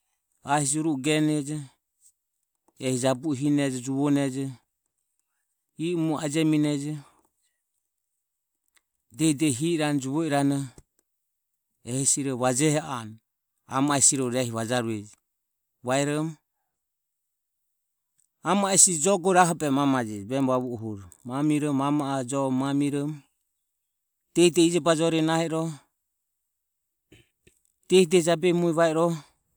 ahi jurue genejo. Ehi jabu o hiromo juvonejo i o mu e ajaminejo diehi diehi juvo i ranoho e hesiroho vajeho anue ehi vaeromo ama e hesi jogore aho o mamarueje vemo vavohuro hiromo ama oho joho mamiromo diehi diehi ijobaje ore naho i rohe, diehi diehi mue vairohe.